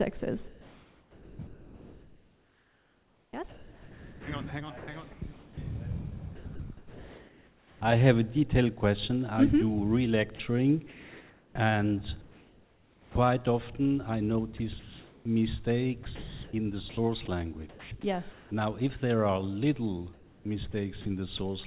text is. Yes? Hang on, hang on, hang on. I have a detailed question. Mm -hmm. I mm-hmm. do re-lecturing, and quite often I notice mistakes in the source language. Yes. Now, if there are little mistakes in the source